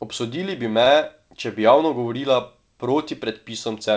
Obsodili bi me, če bi javno govorila proti predpisom